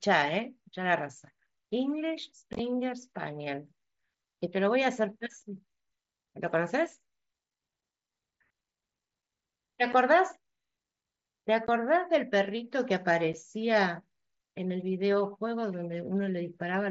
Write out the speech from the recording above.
escuchá, ¿eh? Escuchá la raza. English Springer Spaniel. Que te lo voy a hacer fácil. ¿Lo conoces? ¿Te acordás? ¿Te acordás del perrito que aparecía en el videojuego donde uno le disparaba a